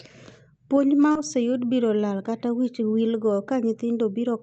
Puonj ma oseyud biro lal kata wich wil go ka nyithindo biro